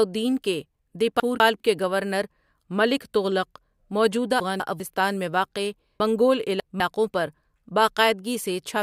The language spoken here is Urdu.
علاؤالدین کے دیپالپور کے گورنر ملک تغلق موجودہ افغانستان میں واقع منگول علاقوں پر باقاعدگی سے